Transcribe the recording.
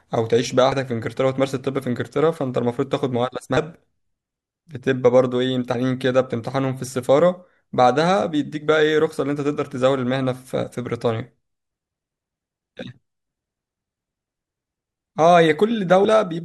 او تعيش بقى حياتك في انجلترا وتمارس الطب في انجلترا فانت المفروض تاخد معادلة اسمها بلاب بتبقى برضو ايه امتحانين كده بتمتحنهم في السفارة بعدها بيديك بقى ايه رخصة اللي انت تقدر تزاول المهنة في في بريطانيا اه هي كل دولة بيبقى